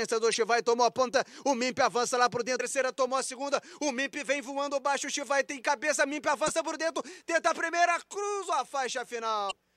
vencedor Chivai tomou a ponta, o Mimp avança lá por dentro, terceira, tomou a segunda, o Mimp vem voando baixo, o Chivai tem cabeça, Mimp avança por dentro, tenta a primeira, cruza a faixa final.